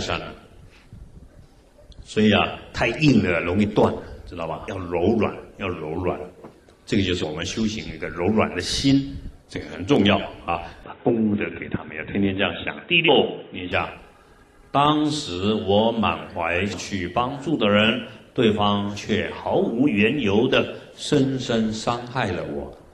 山了，所以啊，太硬了容易断，知道吧？要柔软，要柔软，这个就是我们修行一个柔软的心，这个很重要啊！把功德给他们，要天天这样想。第六，你想，当时我满怀去帮助的人，对方却毫无缘由的深深伤害了我。